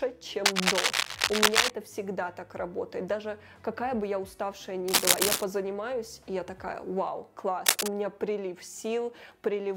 чем до. У меня это всегда так работает. Даже какая бы я уставшая ни была, я позанимаюсь, и я такая, вау, класс, у меня прилив сил, прилив